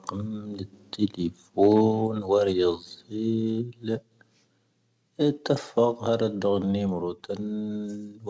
ⵔⴰⴽⵉⵎ ⵍⵉⵜ ⵜⵉⵍⵉⴼooⵏ ⵡⴰⵔⵉⵢⴰⵣⵉⵍ. ⵉⵜⴰ ⴼⴰⴳⵀⴰⵔⴰ ⴷⵀⴰⵡⴰⵏ ⵏⴻ ⵎⵓⵔoⵜⴰⵏ